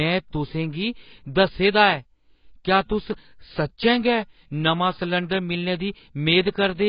मैं तुसें गी दस्से दा ऐ, क्या तुस सच्चैं गै नमां सलंडर मिलने दी मेद करदे